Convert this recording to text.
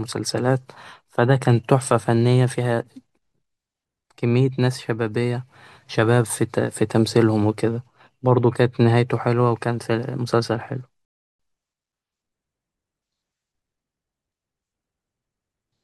مسلسلات فده كان تحفة فنية فيها كمية ناس شبابية شباب في, ت... في تمثيلهم وكده برضو كانت نهايته حلوة وكان في مسلسل حلو